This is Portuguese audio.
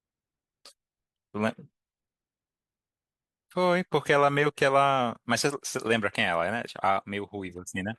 do Lan- Foi, porque ela meio que ela. Mas você você lembra quem ela é, né? A, meio ruiva, assim, né?